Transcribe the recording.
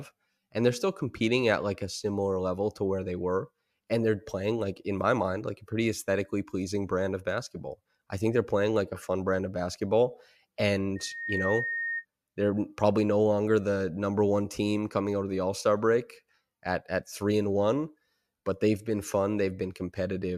And they're still competing at like a similar level to where they were and they're playing like in my mind like a pretty aesthetically pleasing brand of basketball. I think they're playing like a fun brand of basketball and, you know, they're probably no longer the number 1 team coming out of the All-Star break at at 3 and 1, but they've been fun, they've been competitive